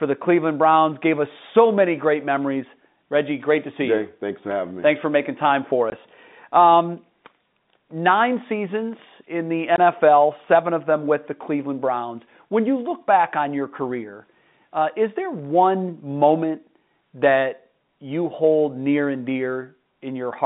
the Cleveland Browns, gave us so many great memories. Reggie, great to see Jay, you. Jay, thanks for having me. Thanks for making time for us. Um, nine seasons in the NFL, seven of them with the Cleveland Browns. When you look back on your career, uh, is there one moment that you hold near and dear in your